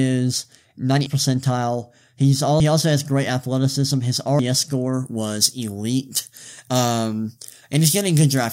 is 98th percentile. He's all he also has great athleticism. His RAS score was elite. Um, and he's getting good draft